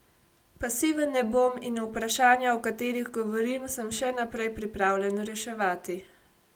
Pasiven ne bom in vprašanja o katerih govorim, sem še naprej pripravljen reševati.